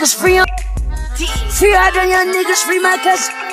niggas, free on Free all the young niggas, free my cousin.